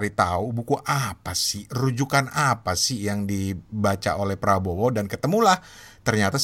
tahu buku apa sih, rujukan apa sih yang dibaca oleh Prabowo dan ketemulah ternyata